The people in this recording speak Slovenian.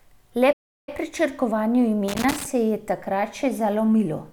Le pri črkovanju imena se ji je takrat še zalomilo.